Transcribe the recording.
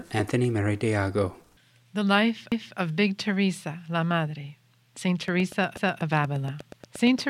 Anthony Mary Diago. The Life of Big Teresa, La Madre, St. Teresa of Avila. St. Teresa was